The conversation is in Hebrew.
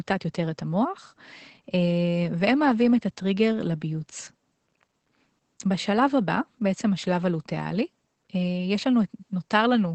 יותרת המוח, והם מהווים את הטריגר לביוץ. בשלב הבא, בעצם השלב הלוטיאלי, אה, יש לנו, נותר לנו